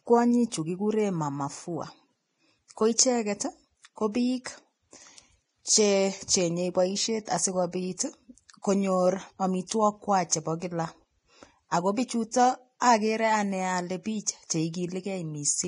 kwonyi chu kikure mama fua ko icheget ko piik chechenyei boishet asikopit konyor omitwokikwach chebo kila ako pichuto agere ane ale piich cheikiligei mising